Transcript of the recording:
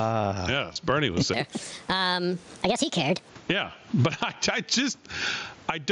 Ah. Yes, Bernie was there. um, I guess he cared. Yeah, but I, I just I